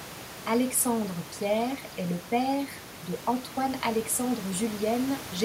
Alexandre Pierre est le père de Antoine Alexandre Julienne,